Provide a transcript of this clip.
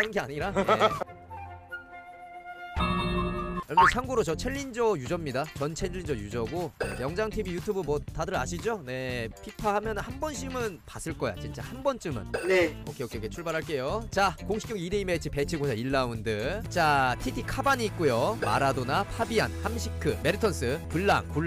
게 아니라 네. 여러분 참고로 저 챌린저 유저입니다 전 챌린저 유저고 영장TV 유튜브 뭐 다들 아시죠? 네 피파 하면 한 번씩은 봤을 거야 진짜 한 번쯤은 네 오케이 오케이 오케이 출발할게요 자공식적 2대2 매치 배치고사 1라운드 자 TT 카반이 있고요 마라도나 파비안 함시크 메르턴스 블랑